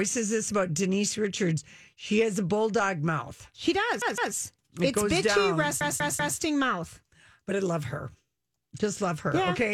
always says this about Denise Richards. She has a bulldog mouth. She does. It it's bitchy, down. resting mouth. But I love her. Just love her. Yeah. Okay,